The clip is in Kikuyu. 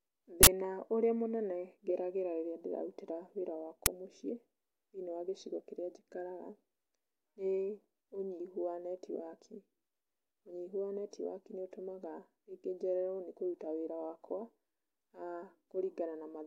Thĩĩna ũrĩa mũnene ngeragĩra rĩrĩa ndĩrarutĩra wĩra wakwa mũciĩ thĩiniĩ wa gĩcigo kĩrĩa njĩkaraga, nĩ ũnyihu wa netiwaki. Ũnyihu wa netiwaki nĩ ũtũmaga ningĩ njererwo nĩ kũruta wĩra wakwa kũringana na